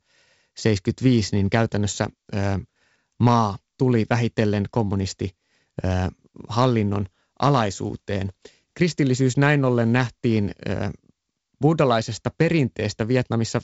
1975, niin käytännössä ö, maa tuli vähitellen kommunisti ö, hallinnon alaisuuteen. Kristillisyys näin ollen nähtiin ö, buddalaisesta perinteestä Vietnamissa